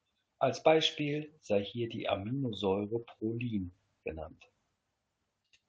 Als Beispiel sei hier die Aminosäure -Prolin genannt.